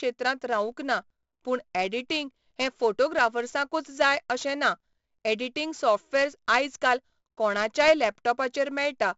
क्षेत्रांत रावूंक ना पूण एडिटींग हे फॉटोग्राफर्साकूंच जाय अशें ना एडिटींग सॉफ्टवॅर्स आयज काल कोणाच्याय लॅपटोपार मेळटा